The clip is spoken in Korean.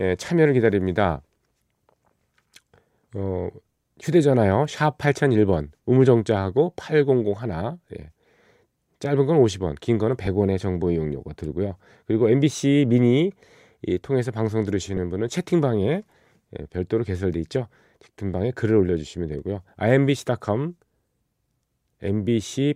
예, 참여를 기다립니다. 어, 휴대전화요. 샵 8001번, 우물정자하고 8001. 예. 짧은 건 50원, 긴 거는 100원의 정보 이용료가 들고요. 그리고 MBC 미니 예, 통해서 방송 들으시는 분은 채팅방에 예, 별도로 개설돼 있죠. 채팅방에 글을 올려주시면 되고요. imbc.com MBC